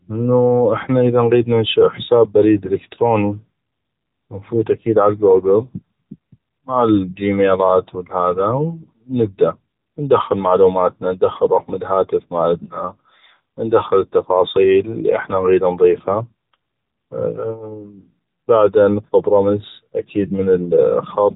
انو احنا اذا نغيد ننشيء حساب بريد الكتروني نفوت اكيد عالكوكل وعالجيميلات والهذا ونبدا ندخل معلوماتنا ندخل رقم الهاتف مالتنا ندخل التفاصيل اللي احنا نغيد نضيفه بعده نطلب رمز اكيد من الخط